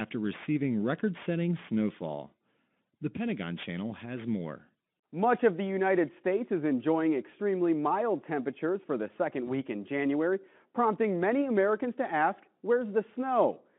after receiving record-setting snowfall. The Pentagon Channel has more. Much of the United States is enjoying extremely mild temperatures for the second week in January, prompting many Americans to ask, where's the snow?